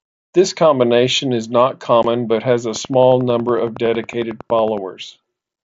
This combination is not common but has a small number of dedicated followers.